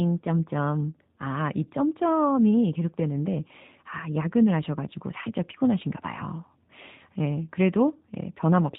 점점. 아, 이 점점이 계속되는데, 아, 야근을 하셔가지고 살짝 피곤하신가 봐요. 예, 그래도, 예, 변함없이